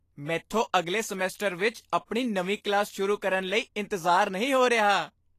ਮੈਥੋਂ ਅਗਲੇ ਸਮੈਸਟਰ ਵਿੱਚ ਆਪਣੀ ਨਵੀਂ ਕਲਾਸ ਸ਼ੁਰੂ ਕਰਨ ਲਈ ਇੰਤਜ਼ਾਰ ਨਹੀਂ ਹੋ ਰਿਹਾ!